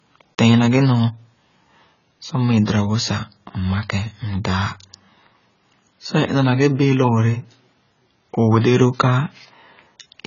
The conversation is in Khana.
teni-nee nɔr. Sor maa doora-wõ sah, mmaken, mdãã. Sir é ina ghe bẽẽ lɔɔre õõh déé loo kaa,